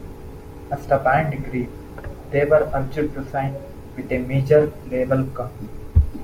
As the band grew, they were urged to sign with a major label company.